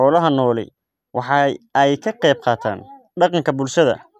Xoolaha nooli waxa ay ka qayb qaataan dhaqanka bulshada.